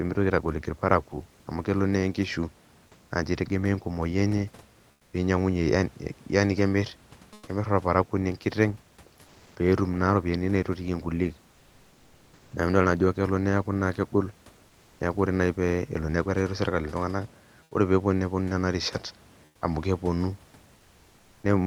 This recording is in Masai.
mitokinaitagoliki ilparakuo, amu kelo neye nkishu naa ninche itegemea enkumoi enye, pee inyiang'unye, yaani kemir orparakuoni enkiteng' pee etum naa iropiyiani neitotiyie nkulie, neeku idol naajo kelo neeku naa kegol, neeku ore naaji pee elo neeku etareto sirkali iltunganak. ore pee epuo nepuonu Nena rishat amu kepuonu,